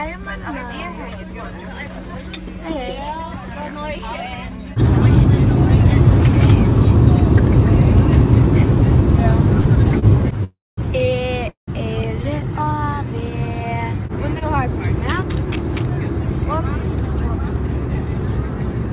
Hãy subscribe cho kênh Ghiền Mì Gõ Để không bỏ lỡ những video hấp dẫn